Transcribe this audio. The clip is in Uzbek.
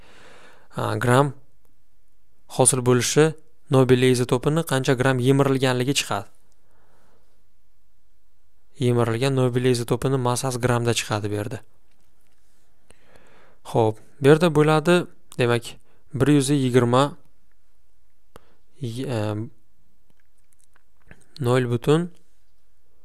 gramm hosil bo'lishi nobel izotopini qancha gramm yemirilganligi chiqadi yemirilgan nobel izotopini massasi grammda chiqadi bu yerda ho'p bu yerda bo'ladi demak bir yuz yigirma e, nol butun